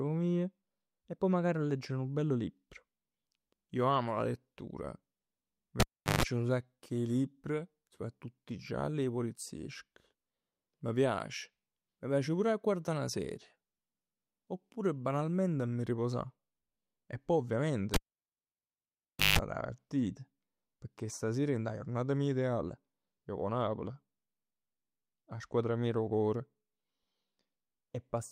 'o mij. E pò magari a m' leggere nu bello libro. Io amo la lettura. M' leggere nu sacc 'e libr. Soprattutto 'e gialli e 'e polizieschi. M' piace. M' piace pur 'a guardà 'na serie. Oppure banalmente 'a m'arriposà. E poj ovviamente d' 'a partita. Pecchè 'a sera dint 'a jurnata mij ideale joca 'o Napl. 'A squadra mia d' 'o core. E passamm